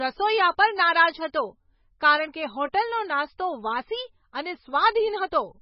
રસોઈયા પર નારાજ હતો કારણ કે હોટલનો નાસ્તો વાસી અને સ્વાદહીન હતો.